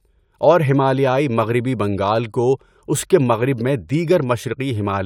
اور ہمالیائی مغربی بنگال کو اس کے مغرب میں دیگر مشرقی